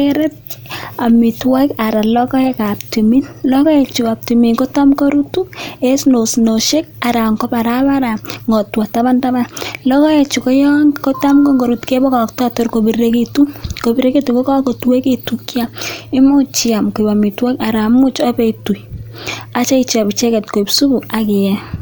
akere amitwogik anan logoek ab tumin, logoek chu kotam korutu en osnosiek anan ko barabara ng'otwa tabantaban. Logoechu yon korut kotam kebokokto tor kobirirekitun ako yon kobirirekitun anan kotuekitun kyam anan imuch ibetui kochop supu akiyee.